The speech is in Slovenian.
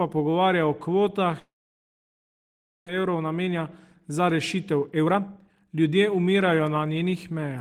pogovarja o kvotah evrov namenja za rešitev evra, ljudje umirajo na njenih mejah.